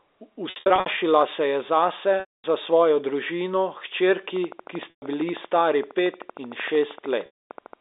Ustrašila se je zase, za svojo družino, hčerki, ki sta bili stari pet in šest let.